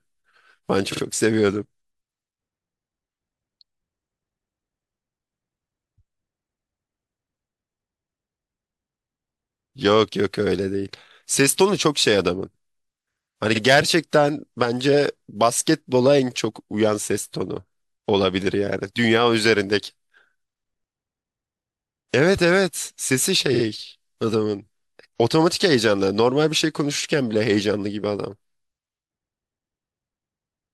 Ben çok seviyordum. Yok yok öyle değil. Ses tonu çok şey adamın. Hani gerçekten bence basketbola en çok uyan ses tonu olabilir yani. Dünya üzerindeki. Evet evet sesi şey adamın. Otomatik heyecanlı. Normal bir şey konuşurken bile heyecanlı gibi adam.